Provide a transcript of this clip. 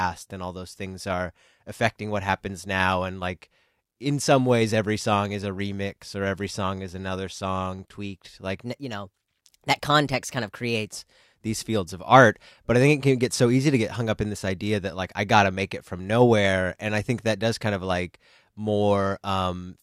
past and all those things are affecting what happens now and like in some ways every song is a remix or every song is another song tweaked like you know that context kind of creates these fields of art but i think it can get so easy to get hung up in this idea that like i gotta make it from nowhere and i think that does kind of like more um,